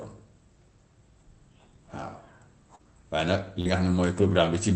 waaw. Waaye nag li nga xam ne mooy programme bi ci